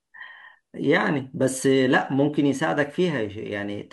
يعني بس لا ممكن يساعدك فيها يعني تكون